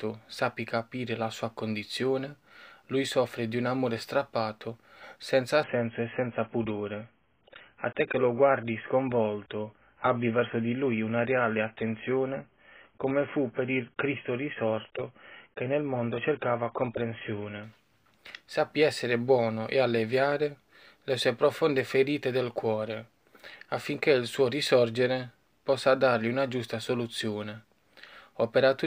sappi capire la sua condizione, lui soffre di un amore strappato, senza senso e senza pudore. A te che lo guardi sconvolto, abbi verso di lui una reale attenzione, come fu per il Cristo risorto che nel mondo cercava comprensione. Sappi essere buono e alleviare le sue profonde ferite del cuore, affinché il suo risorgere possa dargli una giusta soluzione. Operatori